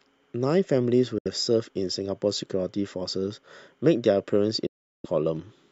nine families who have served in Singapore's security forces made their appearance in column